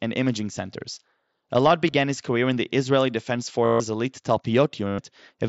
and imaging centers. Elad began his career in the Israeli Defense Forces elite Talpiot unit,